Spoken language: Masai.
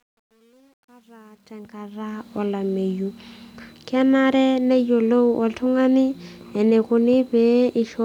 atubulu ata tenkata olameyu. kenare neyiolou oltung'ani enikuni pee ishori